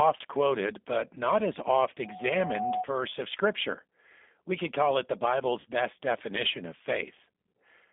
oft quoted but not as oft examined verse of scripture. We could call it the Bible's best definition of faith.